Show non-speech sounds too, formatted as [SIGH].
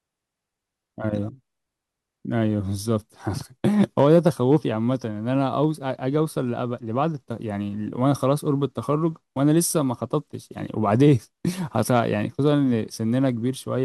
ايوه ايوه بالظبط [LAUGHS] هو ده تخوفي عامة ان انا أوز... اجي اوصل لأب... لبعد الت... يعني وانا خلاص قرب التخرج وانا لسه ما خطبتش يعني وبعدين [LAUGHS] هت... يعني خصوصا ان سننا كبير شوية